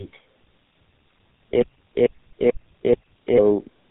week. And know,